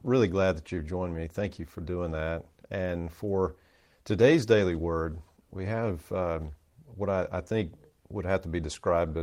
really glad that you've joined me. Thank you for doing that. And for today's Daily Word, we have um, what I, I, think would have to be described